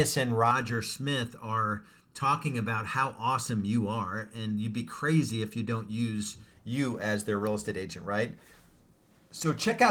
and Roger Smith are talking about how awesome you are, and you'd be crazy if you don't use you as their real estate agent, right? So check out